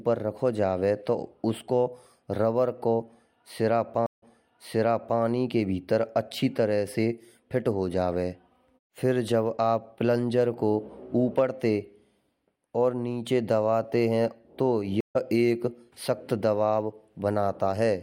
रखो जावे तो उसको रबर को सिरा पाने के भीतर अच्छी तरह से फिट हो जावे। फिर जब आप प्लांजर को ऊपर तेई और नीचे दबाते हैं। तो यह एक मजबूत दबाव बनाता है।